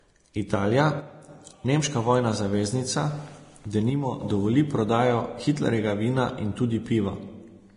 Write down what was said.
Italija, nemška vojna zaveznica, denimo dovoli prodajo Hitlerjevega vina in tudi piva.